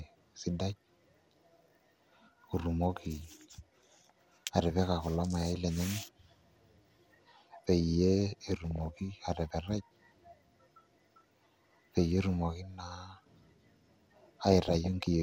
sidai otumoki atipika kulo mayaai lenyenak peyie etumoki atepetai peyie etumoki naa aitayu nkiyioitin